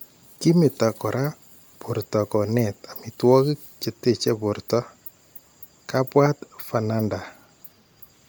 Kimeto koraa borto koneet amitwokik cheteche borto," kabwaat Fernanda